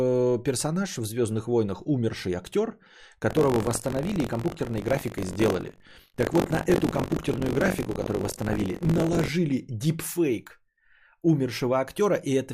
э, персонаж в Звездных войнах, умерший актер, которого восстановили и компьютерной графикой сделали. Так вот, на эту компьютерную графику, которую восстановили, наложили дипфейк умершего актера, и это